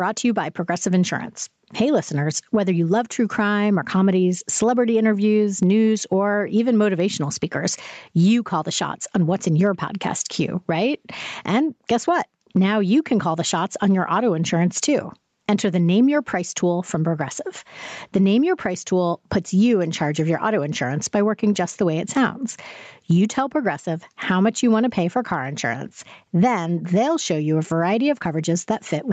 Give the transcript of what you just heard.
brought to you by Progressive Insurance. Hey, listeners, whether you love true crime or comedies, celebrity interviews, news, or even motivational speakers, you call the shots on what's in your podcast queue, right? And guess what? Now you can call the shots on your auto insurance too. Enter the Name Your Price tool from Progressive. The Name Your Price tool puts you in charge of your auto insurance by working just the way it sounds. You tell Progressive how much you want to pay for car insurance. Then they'll show you a variety of coverages that fit